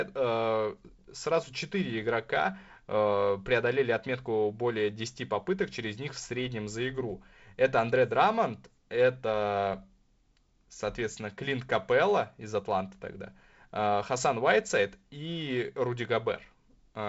большая, сразу 4 игрока Э, преодолели отметку более 10 попыток через них в среднем за игру. Это Андре Драмонт, это, соответственно, Клинт Капелла из Атланты тогда, э, Хасан Уайтсайд и Руди Габер.